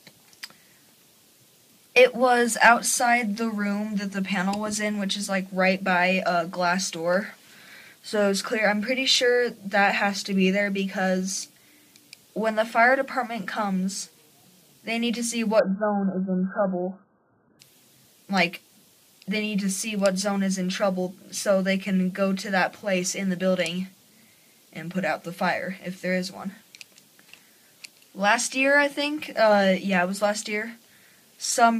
it was outside the room that the panel was in, which is like right by a glass door. So it's clear. I'm pretty sure that has to be there because when the fire department comes, they need to see what zone is in trouble. Like, they need to see what zone is in trouble so they can go to that place in the building and put out the fire if there is one. Last year, I think, uh, yeah, it was last year, some